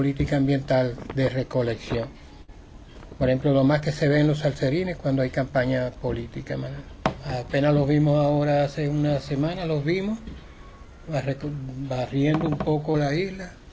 política ambiental de recolección. Por ejemplo, lo más que se ve en los salserines cuando hay campaña política. Apenas los vimos ahora hace una semana, los vimos barriendo un poco la isla